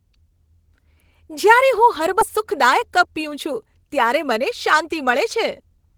જ્યારે હું herbal સુખદાયક cup પીઉં છું, ત્યારે મને શાંતિ મળે છે.